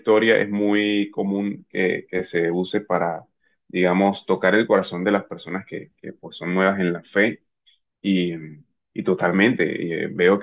historia es muy común que, que se use para, digamos, tocar el corazón de las personas que, que pues, son nuevas en la fe y, y totalmente, y, eh, veo